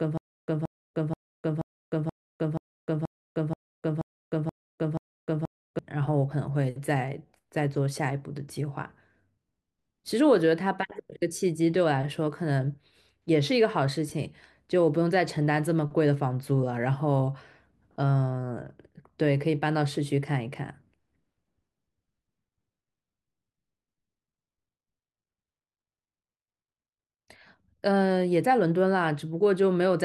更然后我可能会再再做下一步的计划。其实我觉得他搬走这个契机对我来说，可能也是一个好事情，就我不用再承担这么贵的房租了。然后，嗯、对，可以搬到市区看一看。嗯，也在伦敦啦，只不过就没有在